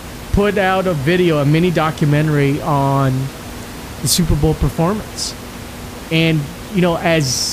put out a video, a mini documentary on the Super Bowl performance. And, you know, as